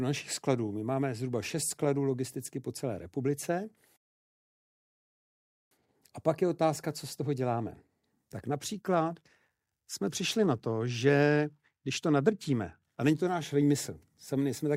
našich skladů. My máme zhruba šest skladů logisticky po celé republice a pak je otázka, co z toho děláme. Tak například jsme přišli na to, že když to nadrtíme a není to náš výmysl. Sami nejsme tak